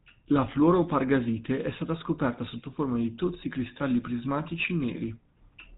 La fluoro-pargasite è stata scoperta sotto forma di tozzi cristalli prismatici neri.